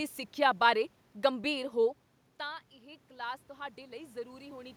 ਸਿੱਖਿਆ ਬਾਰੇ ਗੰਭੀਰ ਹੋ ਤਾਂ ਇਹ ਕਲਾਸ ਤੁਹਾਡੇ ਲਈ ਜ਼ਰੂਰੀ ਹੋਣੀ